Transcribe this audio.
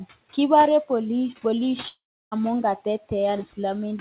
India:Kipore Polisiot amu katetea Islamindet